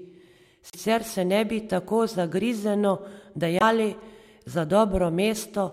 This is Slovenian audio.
sicer se ne bi tako zagrizeno dajali za dobro mesto